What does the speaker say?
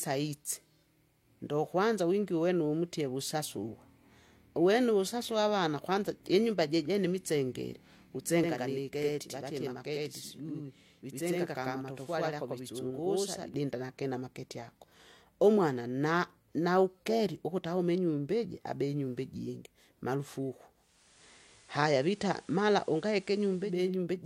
visaizi, ndokwana wingi uweno uwumutie vusasuka, uwene uwusasua aavana kwanza jinyumba jijene misengere, usenga nigeti vatie mageti sijui, wisenga ka matofwari ako visungusa, vidindinda nakene amageti ako. Umwana nna- naukeli ukuta aume inyumba iji! abe inyumba injingi marufuku. Haya vita mara ungaeke inyumba iji bee inyumba